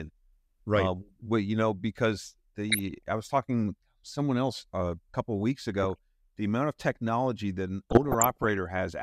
Right. Uh, well, you know, because the I was talking someone else a couple of weeks ago the amount of technology that an owner operator has